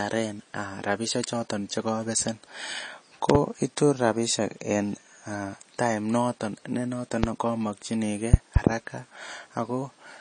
noton chekabesen noton itu rabisiek en time